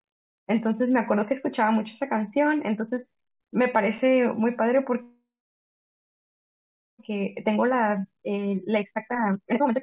Entonces me acuerdo que escuchaba mucho esa canción. Entonces me parece muy padre porque tengo la, eh, la exacta, en ese momento